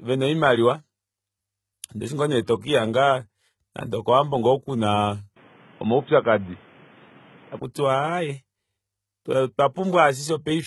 vena oimaliwa ndee eshi ngoo nee tokelihanga nande okowambo kuna omaupyakadi otakutiwa aaye otwapumbwa eshi